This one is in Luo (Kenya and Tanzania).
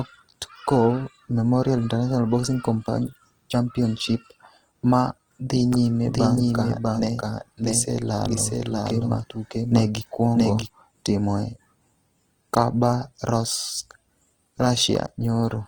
Korotkov Memorial International Boxing Championships ma dhi nyime bang' ka ne giselalo tuke ma ne gikwongo timo e Khabarovsk, Russia, nyoro.